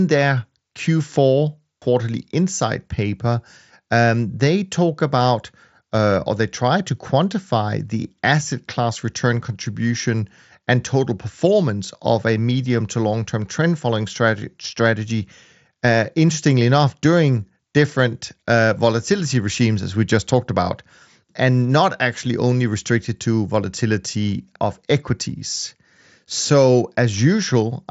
their Q4 quarterly insight paper, um, they talk about uh, or they try to quantify the asset class return contribution and total performance of a medium to long term trend following strategy. Uh, interestingly enough, during different uh, volatility regimes, as we just talked about and not actually only restricted to volatility of equities. So, as usual,